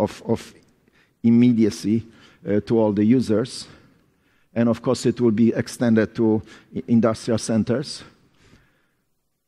of, of immediacy uh, to all the users. And of course, it will be extended to industrial centers.